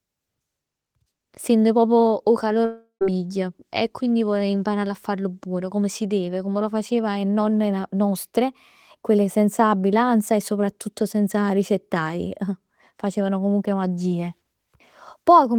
sient proprio 'o calor famiglia. Quindi vorrei impararlo a farlo buono, come si deve. Come lo facevano 'e nonne nost, quella senza bilancia e soprattutto senza ricettai. Facevano comunque magie. Poj come